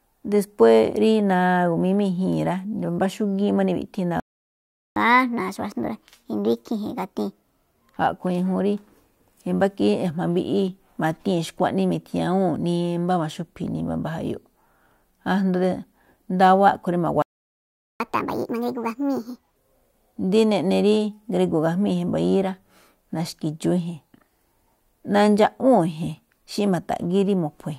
Después rí ni̱gu̱mii máꞌ i̱ji̱i̱n rá, mbá xúgíin máꞌ niwiꞌthíin, nagájna̱a̱ xu̱wá xndú rá. I̱ndo̱ó ikhiin e̱je̱n gatiin, a̱ꞌkhue̱n ñajuun rí i̱jma̱ mbiꞌi ma̱tii̱n xkuaꞌnii mi̱tia̱wúu̱n, nimbá ma̱xúphi̱i̱ nimbá mbá jayuꞌ, ndawa̱á a̱ꞌkhue̱n ma̱guátaa̱n mbayíí ma̱ngriguu̱n gajmíi̱. Dí eꞌne rí ngrigo̱o̱ gajmíi̱ mbayíí rá, na̱xki̱dxu̱ún e̱je̱n. Nandxaꞌúu̱n e̱je̱n xí ma̱tha̱ꞌgíꞌ rí mo̱pho̱